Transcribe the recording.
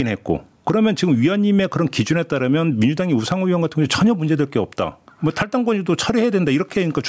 했고 그러면 지금 위원님의 그런 기준에 따르면 민주당의 우상호 의원 같은 경우 는 전혀 문제될 게 없다. 뭐 탈당 권유도 처리해야 된다 이렇게 그러니까